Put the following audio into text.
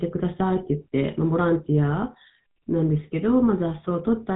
てくださいって言って、まあ、ボランティアなんですけど、まあ、雑草を取った